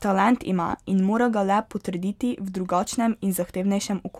Talent ima in mora ga le potrditi v drugačnem in zahtevnejšem